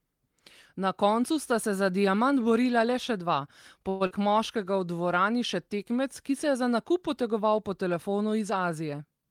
Na koncu sta se za diamant borila le še dva, poleg moškega v dvorani še tekmec, ki se je za nakup potegoval po telefonu iz Azije.